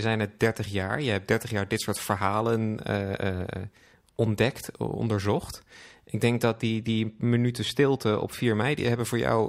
bent het 30 jaar. Je hebt 30 jaar dit soort verhalen eh, eh, ontdekt, onderzocht. Ik denk dat die, die minuten stilte op 4 mei, die hebben voor jou